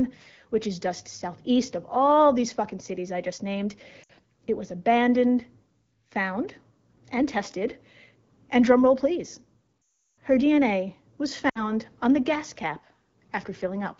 which is just southeast of all these fucking cities I just named. It was abandoned, found, and tested. And drumroll, please. Her DNA was found on the gas cap after filling up.